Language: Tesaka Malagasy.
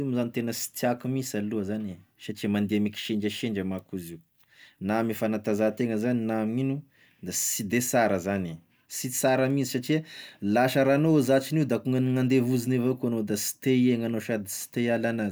io moa zany tena sy tiàko mihinsy aloha zany e satria mande ame kisendrasendra manko izy io, na ame fanantanzahantena zany na amin'ino da sy de sara zany, sy sara minsy satria lasa raha anao zatrin'io da kognany gn'andevoziny avao koa anao da sy te iegna anao sady sy te hiala anazy